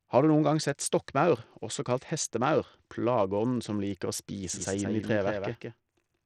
Har du noen gang sett stokkmaur, også kalt hestemaur, plageånden som liker å spise seg inn i treverket?